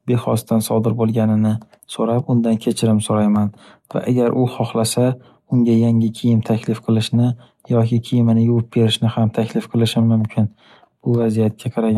behosdan sodir bo’lganini so’rab, undan kechirim so’rayman, va agar u xohlasa, unga yangi kiyim taklif qilishni yoki kiyimini yuvib berishni ham taklif qilishim mumkin. Bu vaziyatga qaragan